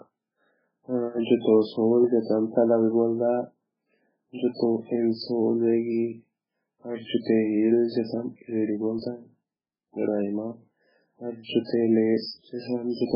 जुत्तो सोल जू ते हम तला भी ब्वल्दा जुत्तो इनसोल वेगि अर जुटते हील जेते हम एड़ी ब्वल्दा अर जुत्ते लैस जेसे हम जुत्ता